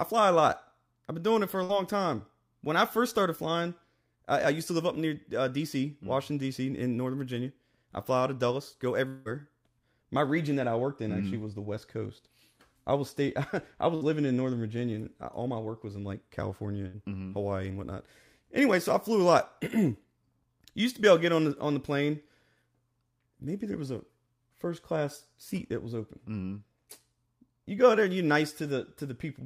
I fly a lot. I've been doing it for a long time. When I first started flying, I, I used to live up near uh, D.C., mm-hmm. Washington D.C. in Northern Virginia. I fly out of Dulles, go everywhere. My region that I worked in mm-hmm. actually was the West Coast. I was state. I was living in Northern Virginia. And I, all my work was in like California and mm-hmm. Hawaii and whatnot. Anyway, so I flew a lot. used to be able to get on the on the plane. Maybe there was a first class seat that was open. Mm-hmm you go there and you're nice to the to the people